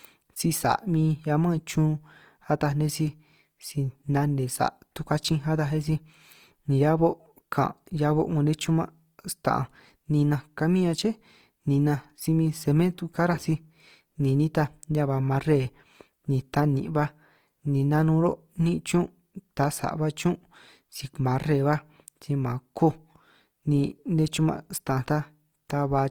sisa' min hia man chun ataj nej sij si nane sa' tukuachinj ataj nej sij, ni hia bo' kan ni hia bo' 'ngo nej chuman sta'anj ninanj kamín aché ninanj si ke semento karaj sij, ni nitaj ñan ba marre ni ta nin' baj ni nanun ruuhuo ni'in chiñún si marre baj si man koj ni nej chuman' sta'anj ta ta ba